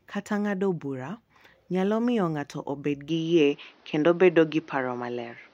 kata ng’ado bura, nyalo miyo ng’ato obed gi yie kendo bedo gi paro maler,